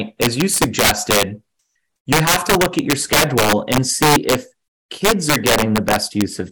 as you suggested, you have to look at your schedule and see if kids are getting the best use of